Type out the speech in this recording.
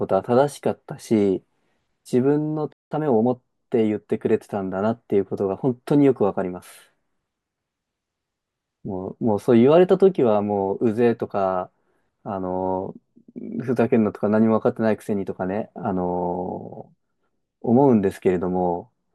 ことは正しかったし、自分のためを思って言ってくれてたんだなっていうことが本当によく分かります。もう、もうそう言われた時はもううぜえとか、あのーふざけんなとか何も分かってないくせにとかね、あのー思うんですけれども、